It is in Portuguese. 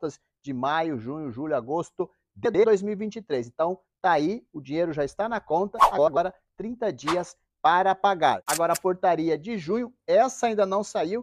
de maio, junho, julho, agosto de 2023. Então, tá aí, o dinheiro já está na conta, agora 30 dias para pagar. Agora a portaria de junho, essa ainda não saiu